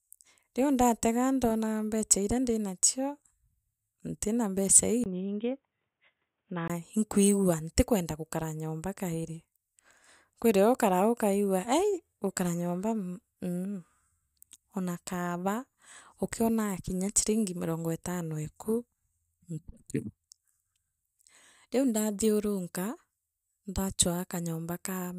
elo, ntiina mbeca iiinyiingi, na inkwigua ntikwenda gukara nyomba kairi. Kwirio ukaraa ukaigua aii! ngukara nyomba mmh ona kaaba ukionaa ciringi kimya mirongo itanoeku, ntuku. Riu ndathiurunika, ndochwaa kanyomba ka